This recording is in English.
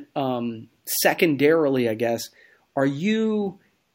um, secondarily, I guess, are you